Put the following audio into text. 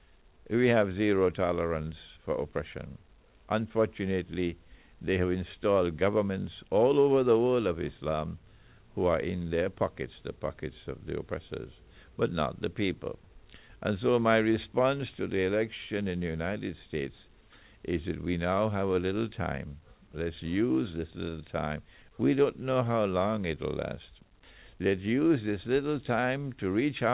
we have zero tolerance for oppression. Unfortunately, they have installed governments all over the world of Islam who are in their pockets, the pockets of the oppressors, but not the people. And so my response to the election in the United States is that we now have a little time. Let's use this little time. We don't know how long it'll last. Let's use this little time to reach